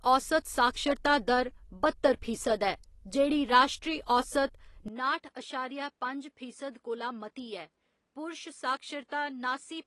औसत साक्षरता दर बत्तर फीसद ऐ, जेह्‌‌ड़ी राश्ट्री औसत नाठ अशारिया पंज फीसद कोला मती ऐ, पुरश साक्षरता नासी